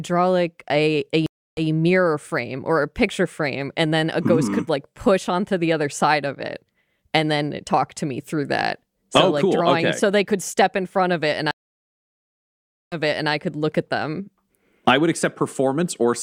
draw like a a mirror frame or a picture frame and then a ghost mm. could like push onto the other side of it and then talk to me through that. So oh, like cool. drawing okay. so they could step in front of it and I could look at them. I would accept performance or